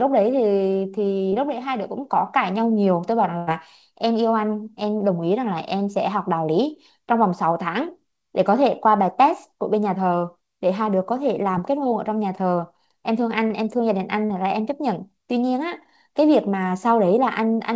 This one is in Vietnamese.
lúc đấy thì thì lúc đấy hai đứa cũng có cãi nhau nhiều. Tôi bảo rằng là em yêu anh, em đồng ý rằng là em sẽ học đạo lý trong vòng 6 tháng để có thể qua bài test của bên nhà thờ để hai đứa có thể làm kết hôn ở trong nhà thờ. Em thương anh, em thương gia đình anh thì là em chấp nhận. Tuy nhiên á, cái việc mà sau đấy là anh anh